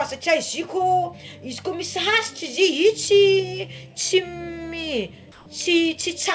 satria izy ko misy hasitry izy igny io tsy tsy mi- tsy